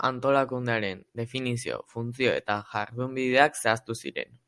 antolakundearen definizio, funtzio eta jardunbideak zehaztu ziren.